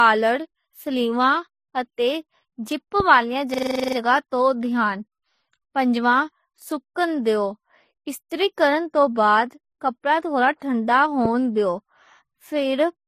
کالر، سلائیاں اتے زِپ والیاں جگہ تے دھیان۔ پنجواں، استری کرنے توں بعد کپڑا تھوڑا ٹھنڈا ہون دیو۔ پھر،